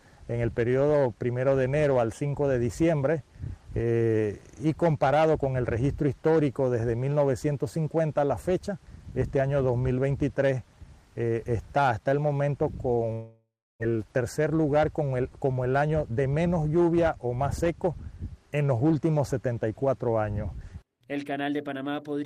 en el periodo primero de enero al 5 de diciembre, eh, y comparado con el registro histórico desde 1950 a la fecha, este año 2023 eh, está hasta el momento con, el tercer lugar con el, como el año de menos lluvia o más seco en los últimos 74 años. El Canal de Panamá podría